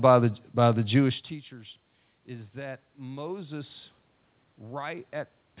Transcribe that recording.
by the by the Jewish teachers is that Moses, right at